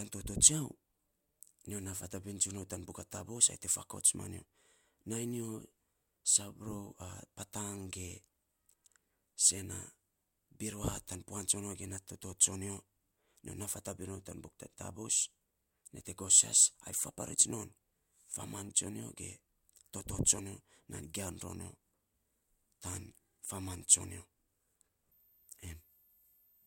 tau toto tsiau, nyo na fatabin tsun rou tan buk a tabos ai te fakouts ma nyo. Nainy nyo sab rou patang ge sen a birua tan puan tsanyo ge na toto tsonyo nyo na fatabin rou tan buk a tabos nyo te gosias ai faparits non faman tsonyo ge toto tsonyo nainy gian ro nyo tan toto tsonyo.